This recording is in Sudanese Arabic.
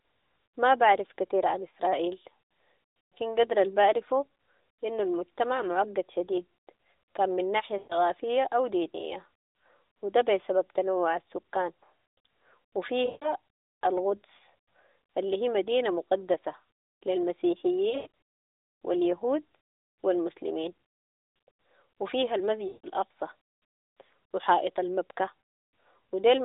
ما بعرف كتير عن إسرائيل، لكن قدر البعرفو انو المجتمع معقد شديد، كان من ناحية ثقافية او دينية و ده بسبب تنوع السكان و فيها القدس اللي هي مدينة مقدسة للمسيحيين و اليهود و المسلمين و فيها المسجد ال اقصى و حائط المبكى و ديل